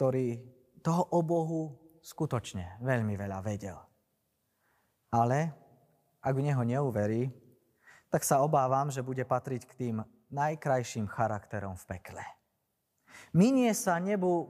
ktorý toho o Bohu skutočne veľmi veľa vedel. Ale ak v neho neuverí, tak sa obávam, že bude patriť k tým najkrajším charakterom v pekle. Minie sa nebu